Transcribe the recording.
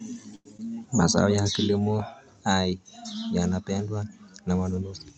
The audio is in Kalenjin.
Mazao ya kilimo hai yanapendwa na wanunuzi.